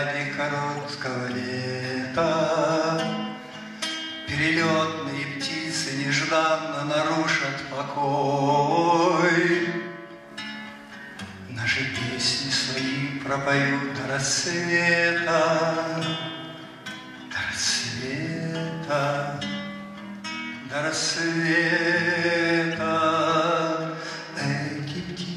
короткого лета Перелетные птицы нежданно нарушат покой. Наши песни свои пропоют до рассвета, до рассвета до рассвета. Эти